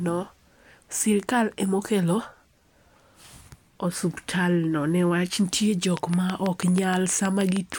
Sirikal emokelo osuptalno newach nitie jok mok nyal, sama gituwo,